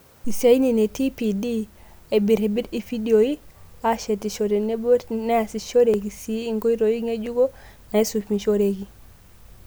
Isiaitin te TPD : Aibirribirr ifidioi. Aashetisho tenebo neasishoreki sii nkoitooi ng'ejuko naisunmishoreki.